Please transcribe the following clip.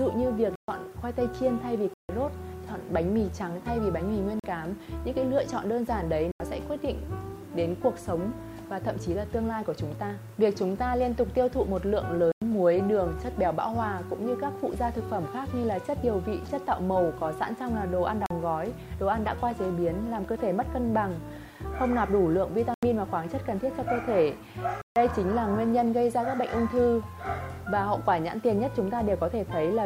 dụ như việc chọn khoai tây chiên thay vì cà rốt, chọn bánh mì trắng thay vì bánh mì nguyên cám. Những cái lựa chọn đơn giản đấy nó sẽ quyết định đến cuộc sống và thậm chí là tương lai của chúng ta. Việc chúng ta liên tục tiêu thụ một lượng lớn muối, đường, chất béo bão hòa cũng như các phụ gia thực phẩm khác như là chất điều vị, chất tạo màu có sẵn trong là đồ ăn đóng gói, đồ ăn đã qua chế biến làm cơ thể mất cân bằng không nạp đủ lượng vitamin và khoáng chất cần thiết cho cơ thể. Đây chính là nguyên nhân gây ra các bệnh ung thư. Và hậu quả nhãn tiền nhất chúng ta đều có thể thấy là